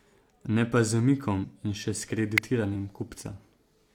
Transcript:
Ne pa z zamikom in še s kreditiranjem kupca.